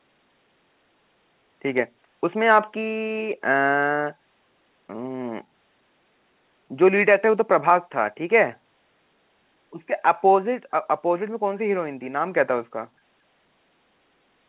ठीक है उसमें आपकी अ, अम, जो लीड एक्टर है वो तो प्रभास था ठीक है उसके अपोजिट अपोजिट में कौन सी हीरोइन थी नाम क्या था उसका